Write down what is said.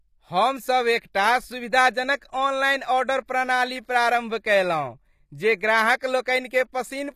हमसभ एकटा सुविधाजनक ऑनलाइन ऑर्डर प्रणाली प्रारम्भ कयलहुँ जे ग्राहक लोकनि केँ पसिन्न